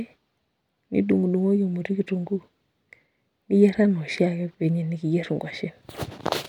nidung'udung'oki emoti kitunguu niyierr ena oshiake venye nikiyierr nkuashen.